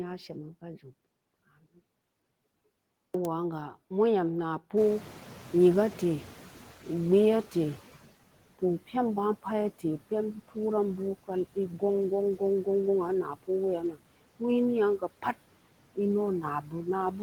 nya semen ka jum amin woo wa gaa mooyem naa poo nyik ke te pbee ai tee toh pen ba pat ai tee toh pen poo-ren boo gon-gon gon nan na poo we e an nan wee mi an ga pat ai no nabu, nabu